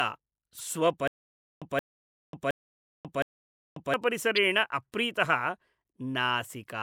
स्वपरितः दुर्गन्धपूर्णपरिसरेण अप्रीतः नासिकां